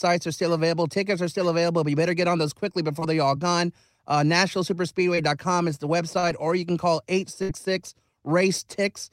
sites are still available. Tickets are still available, but you better get on those quickly before they're all gone. Uh, NashvilleSuperspeedway.com is the website, or you can call 866- Race Ticks.